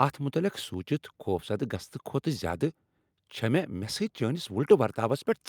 اتھ متعلق سونچِتھ، خوفزدہ گژھنہٕ کھوتہٕ زیادٕ، چھےٚ مےٚ مےٚ سۭتۍ چٲنس وُلٹہ ورتاوس پیٹھ